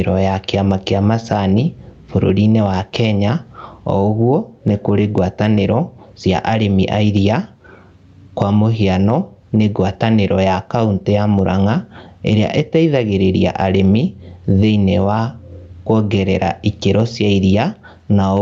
ya kiama kia macani, bũrũrinĩ wa Kenya, o ũguo, nĩkũrĩ ngwatanĩro, cia arĩmi airiia, kwa mũhiano nĩ ngwatanĩro ya kauntĩ ya Murang’a, ĩrĩa ĩteithagĩrĩria arĩmi, thinĩ wa kuongerera ikĩro cia iria, na